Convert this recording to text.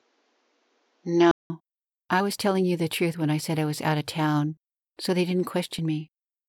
No. I was telling you the truth when I said I was out of town, so they didn't question me.